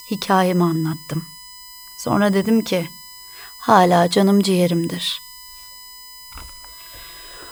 Hikayemi anlattım. Sonra dedim ki, hala canım ciğerimdir.''